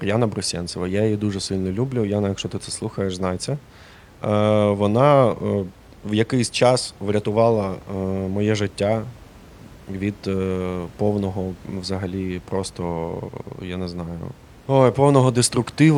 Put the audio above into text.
Яна Брусєнцева. Я її дуже сильно люблю. Яна, якщо ти це слухаєш, знай Е, вона е, в якийсь час врятувала е, моє життя від е, повного взагалі просто, я не знаю, Ой, повного деструктиву,